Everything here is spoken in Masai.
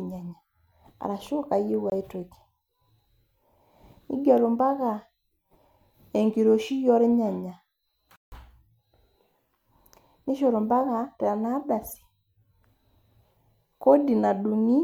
irnyanya arashu kayieu aitoki , ngero mpaka enkiroshui ornyanya , nigero mpaka kodi nadungi